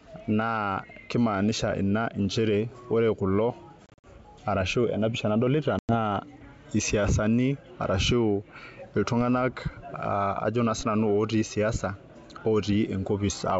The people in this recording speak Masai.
naa kimaanisha ina mchere ajo ore kulo arashu enapisha nadolta na siasani arashu ltunganak aa najo na sinanu otii siaisa otii enkopis